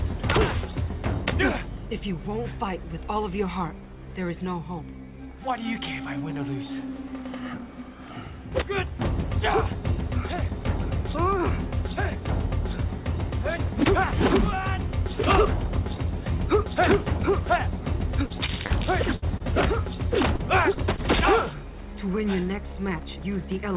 you won't fight with all of your heart, there is no hope. Why do you care if I win or lose? Good! To win your next match, use the